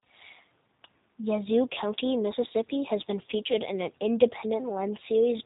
Yazoo County, Mississippi has been featured in an Independent Lens series